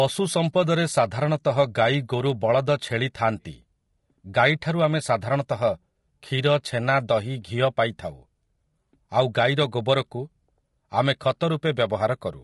ପଶୁ ସମ୍ପଦରେ ସାଧାରଣତଃ ଗାଈ ଗୋରୁ ବଳଦ ଛେଳି ଥାଆନ୍ତି, ଗାଈଠାରୁ ଆମେ ସାଧାରଣତଃ କ୍ଷୀର ଛେନା ଦହି ଘିଅ ପାଇଥାଉ, ଆଉ ଗାଈର ଗୋବରକୁ ଆମେ ଖତ ରୂପେ ବ୍ୟବହାର କରୁ ।